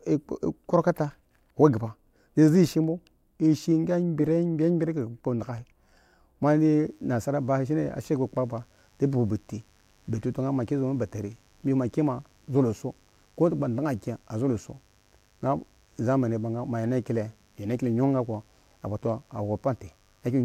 ivi kpa la agyu la agran mo yenbze din wo da lishi la kwarkwata lashin awo zgba di za ishi bimo awo ka kpa edaga ga emba nasara ba a shi kapye kpe fadari mo kye o ma a bi mo zolobo ko gbada ba zo he gya mo fou ashi yi egba ga igbu bwo ebe gadi lub agbi di hurin ri kauna anyenkyile nyougyog mo